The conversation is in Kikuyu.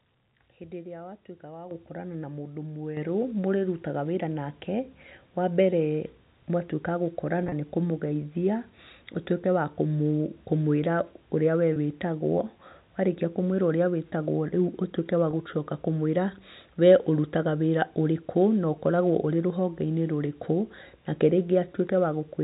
Hĩndĩ ĩrĩa watuĩka wa gũkorana na mũndũ mwerũ mũrĩrutaga wĩra nake, wa mbere, mwatuĩka a gũkorana nĩ kũmugeithia, ũtuĩke wa kũmwĩra ũrĩa we wĩtagwo, warĩkia kũmwĩra we wĩtagwo, rĩu ũtuĩke wa kũmwĩra we ũrutaga wĩra ũrĩkũ, na ũkoragwo ũrĩ rũhonge-inĩ rũrĩkũ, nake rĩngĩ atuĩke wa gũkwĩra